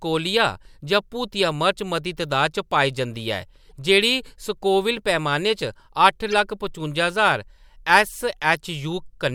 जोलोकिया जां भूतिया मर्च मती तदाद च पाई जंदी ऐ, जेह्‌‌ड़ी स्कोविल पैमाने पर अट्ठ लक्ख पचुंजा ज्हार ऐस्स. ऐच्च. यू